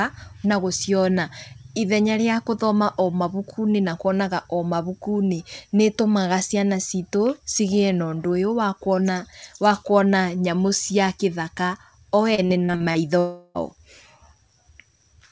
na gũciona. Ithenya rĩa gũthoma o mabuku-inĩ, na kũonaga o mabuku-inĩ, nĩ ĩtũmaga ciana citũ cigĩe na ũndũ ũyũ wa kuona nyamũ cia gĩthaka, o ene na maitho